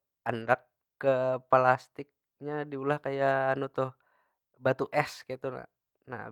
Andak ke pelastiknya diulah kaya batu es, kaytu nah. Nah,